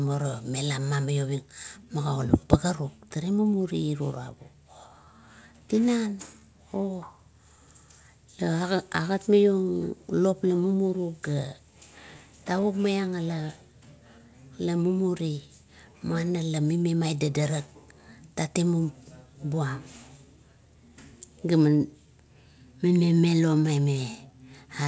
mela maiovang magulap pakaruk, talera mumuri iro tavuk. Tina o, lagat maiong lop lamumuru ga, tavuk maiang lamumuri, muana la mirium ga dadarap, tatimup buam ga man memelo maime,